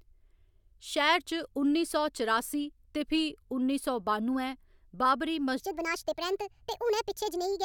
शैह्‌र च उन्नी सौ चरासी ते फ्ही उन्नी सौ बानुएं, बाबरी मस्जिद बिनाश दे परैंत्त ते हुनै पिच्छें जनेही